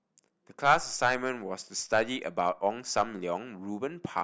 class assignment was to study about Ong Sam Leong Ruben Pang